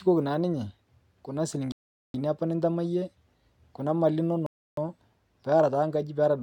kishukokii naa ninyee kuna silinkinia apaa nintamaa yie kuna mali inono pearaa taa nkajii peara